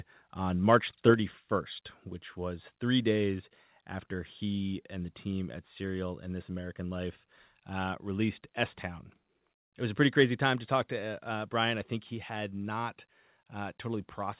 on March 31st, which was three days after he and the team at Serial and This American Life uh, released S Town. It was a pretty crazy time to talk to uh, uh, Brian. I think he had not uh, totally processed